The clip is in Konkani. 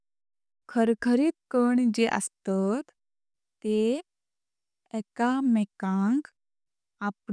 खरखरीत कण जे असतात तेह एकमेकांक